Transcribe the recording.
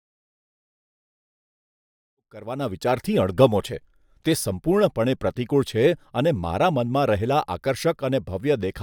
મને કબાટ માટે પાર્ટિકલ બોર્ડનો ઉપયોગ કરવાના વિચારથી અણગમો છે. તે સંપૂર્ણપણે પ્રતિકૂળ છે અને મારા મનમાં રહેલા આકર્ષક અને ભવ્ય